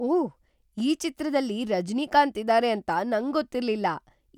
ಓಹ್! ಈ ಚಿತ್ರದಲ್ಲಿ ರಜನೀಕಾಂತ್ ಇದಾರೆ ಅಂತ ನಂಗೊತ್ತಿರ್ಲಿಲ್ಲ.